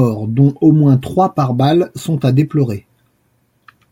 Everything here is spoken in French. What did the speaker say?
morts dont au moins trois par balles sont a déplorer.